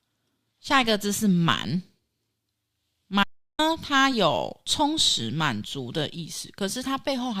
下一个字是满。满呢，它有充实满足的意思，可是它背后还